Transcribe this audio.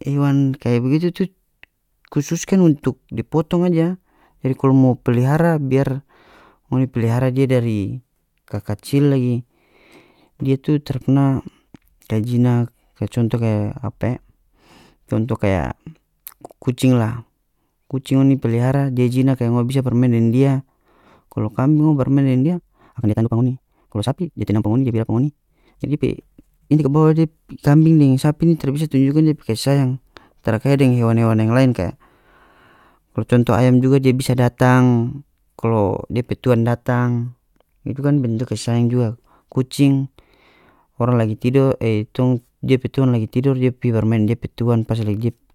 hewan kaya bagitu tu kususkan untuk di potong aja jadi kalo mau pelihara biar ngoni pelihara dia dari kakacil lagi dia tu tara perna kaya jinak kaya contoh kaya contoh kaya apa e contoh kaya kucing lah kucing ngoni pelihara dia jinak kaya ngoni bisa barmaeng deng dia kalo kambing ngoni barmaeng deng dia akan dia tandu pa ngoni kalu sapi di tendang pa ngoni dia bera pa ngoni jadi dia pe inti kabawa dia kambing deng sapi ni tara bisa tunjukan dia pe kasih sayang tara kaya deng hewan-hewan yang lain kaya kalu contoh ayam juga dia bisa datang kalo dia pe tuang datang itu kan bentuk kasih sayang juga kucing orang lagi tidor e tong dia pe tuang lagi tidor dia pi bermaeng deng dia pe tuang pas lagi dia